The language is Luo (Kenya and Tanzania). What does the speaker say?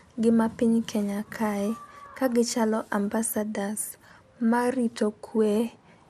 gi mapiny kenya kae. Ka gichalo ambasadors ma rito kwe